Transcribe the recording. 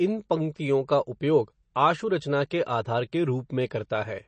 इन पंक्तियों का उपयोग आशु रचना के आधार के रूप में करता है।